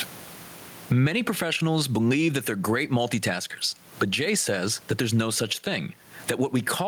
Many professionals believe that they're great multitaskers, but Jay says that there's no such thing, that what we call